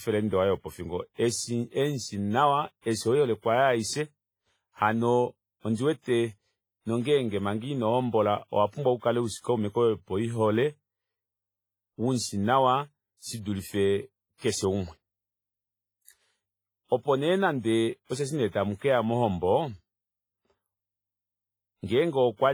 frende waye wopofingo emushinawa eshi oihalekwa yaye aishe hano ondiwete nongenge manga ino hombola owapumbwa owapumbwa okukala ushi kaume koye kopaihole umushinawa shidulife keshe umwe opo nee nande osheshi nee tamukeya mohombo ngenge